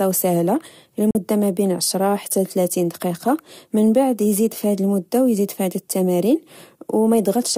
و سهلة لمدة ما بين عشرة حتى لتلاتين دقيقة، من بعد يزيد في هاد المدة ويزيد في هاد التمارين، و ما يضغطش